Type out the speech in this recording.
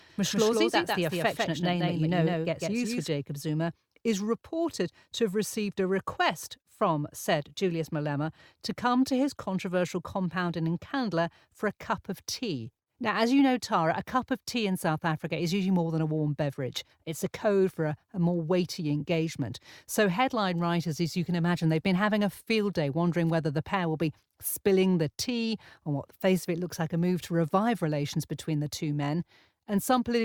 Msholozi, that's the affectionate name that you know gets used for Jacob Zuma, is reported to have received a request from said Julius Malema to come to his controversial compound in Nkandla for a cup of tea. Now, as you know, Tara, a cup of tea in South Africa is usually more than a warm beverage. It's a code for a, a, more weighty engagement. So, headline writers, as you can imagine, they've been having a field day wondering whether the pair will be spilling the tea on what the face of it looks like a move to revive relations between the two men. And some political